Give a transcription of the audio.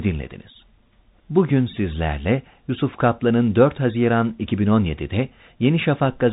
dinlediniz. Bugün sizlerle Yusuf Kaplan'ın 4 Haziran 2017'de Yeni Şafak